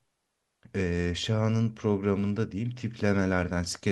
e, Şahan'ın programında diyeyim tiplemelerden,